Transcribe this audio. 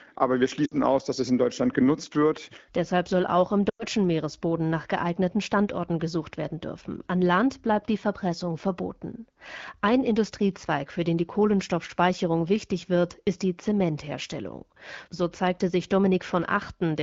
aber wir schließen aus, dass es in Deutschland genutzt wird. Deshalb soll auch im deutschen Meeresboden nach geeigneten Standorten gesucht werden dürfen. An Land bleibt die Verpressung verboten. Ein Industriezweig, für den die Kohlenstoffspeicherung wichtig wird, ist die Zementherstellung. So zeigte sich Dominik von Achten, der